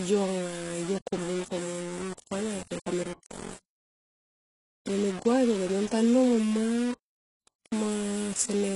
yo ang yo komun komun. Puhana yo kame ripkani. Yome gua mo yo me mung tua a nnou mo mma kuma sene